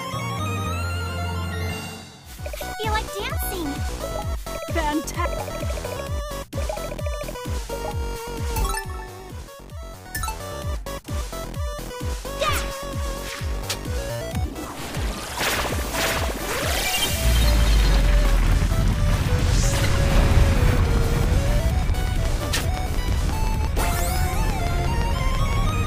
feel like dancing. Fantastic.